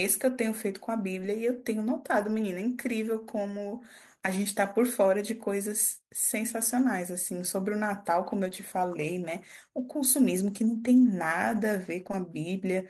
isso que eu tenho feito com a Bíblia e eu tenho notado, menina, é incrível como a gente está por fora de coisas sensacionais, assim, sobre o Natal, como eu te falei, né? O consumismo que não tem nada a ver com a Bíblia